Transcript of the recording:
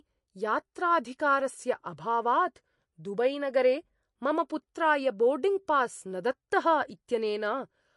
यात्राधिकारस्य अभावात् दुबैनगरे मम पुत्राय बोर्डिङ्ग् पास् न दत्तः इत्यनेन